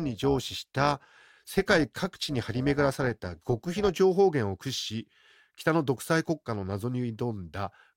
に上司した世界各地に張り巡らされた極秘の情報源を駆使し、北の独裁国家の謎に挑んだ